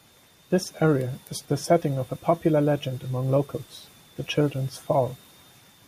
This area is the setting of a popular legend among locals, The Children's Fall.